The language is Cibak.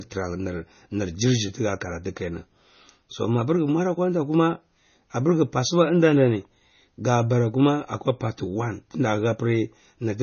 tida hah nir jir yir tiga karatu kenan so mapir gmwar akwan dar kuma apir gi passiba mdar nani ga bara kuma akwa part one tinda hah-pir